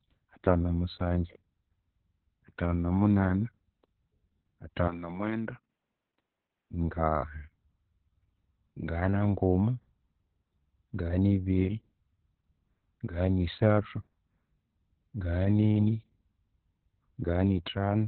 athanu namusanju, athanu namunani, athanu namwenda, ngagha, ngagha nanguma, ngagha nibiri, ngagha nisathu, ngagha nini, ngagha nithanu,